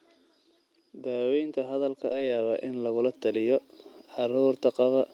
Daaweynta hadalka laga yaabaa in lagula taliyo carruurta qaba